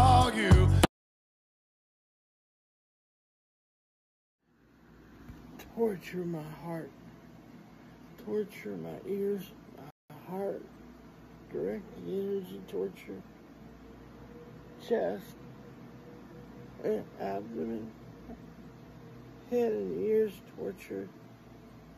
argue, torture my heart, torture my ears, my heart, direct the energy torture, chest, abdomen, head and ears torture,